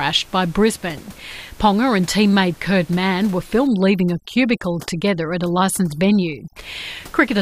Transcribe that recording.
thrashed by Brisbane. Ponga and teammate Kurt Mann were filmed leaving a cubicle together at a licensed venue. Cricket